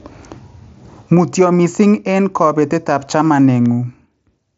Mutyo mising en kopetet ap chamaneng'ung'